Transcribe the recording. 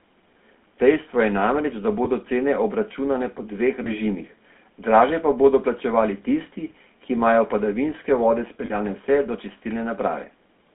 Dejstvo je namreč, da bodo cene obračunane po dveh režimih, dražje pa bodo plačevali tisti, ki imajo padavinske vode speljane vse do čistilne naprave.